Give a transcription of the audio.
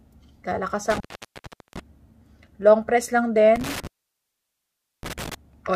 Lalakasan Long press lang din.